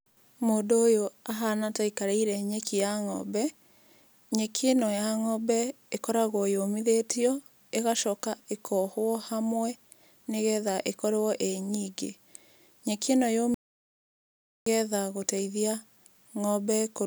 Mũndũ ũyũ ahana ta aikarĩire nyeki ya ng'ombe. Nyeki ĩno ya ng'ombe ĩkoragwo yũmithĩtio, ĩgacoka ĩkohwo hamwe nĩgetha ĩkorwo ĩ nyingĩ. Nyeki ĩno nĩgetha gũteithia ng'ombe